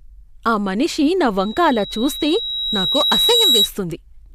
ఆ మనిషి నా వంక అలా చూస్తే నాకు అసహ్యం వేస్తుంది.